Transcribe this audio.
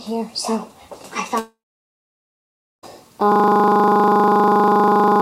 here. So I found Um,